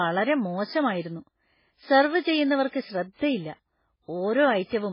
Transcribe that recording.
വളരെ മോശമായിരുന്നു. സെർവ് ചെയ്യുന്നവര്‍ക്ക് ശ്രദ്ധയില്ല, ഓരോ ഐറ്റവും